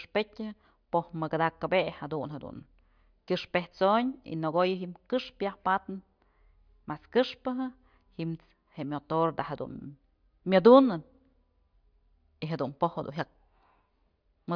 kyëxpetyë po'oj mëkëdakëp je'e jadun jedun kyëxpët'soyn y nëkoyë ji'im këxpë yaj patnë mas këxpëjë ji'ims je'e myotor da'a jedun myëdunë y jadunpoj dun jyak